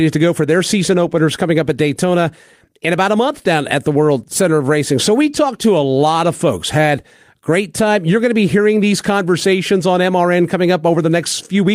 to go for their season openers coming up at Daytona in about a month down at the World Center of Racing. So we talked to a lot of folks, had great time. You're going to be hearing these conversations on MRN coming up over the next few